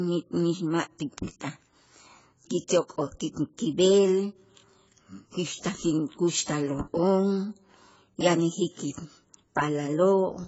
ni mix ma' tinpät'aj kitz'o'ko' ki- kib'el kuxtajen kuxtalo'on yanäjij kipaalaloo'